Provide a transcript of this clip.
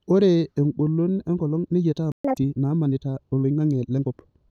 Ore engolon enkolong neyiataa mauti naamanita oloing'ang'e lenkop.